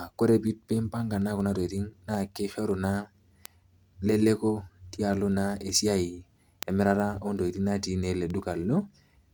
ore pee impanka Kuna tokiting naa kishoru leleko tialo naa esiai emirata intokiting natii naa ele duka lino